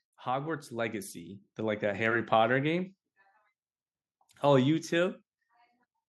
Hogwarts Legacy, the like a Harry Potter game. Oh, you too?